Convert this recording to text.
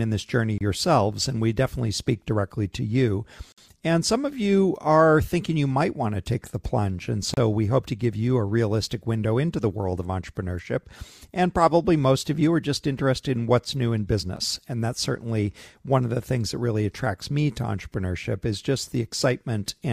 in this journey yourselves, and we definitely speak directly to you. And some of you are thinking you might want to take the plunge. And so we hope to give you a realistic window into the world of entrepreneurship. And probably most of you are just interested in what's new in business. And that's certainly one of the things that really attracts me to entrepreneurship is just the excitement